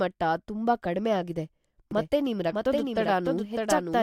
ಮಟ್ಟ ತುಂಬಾ ಕಡ್ಮೆ ಆಗಿದೆ, ಮತ್ತೆ ನಿಮ್ ರಕ್ತದೊತ್ತಡನೂ ಹೆಚ್ಚಾಗ್ತಾ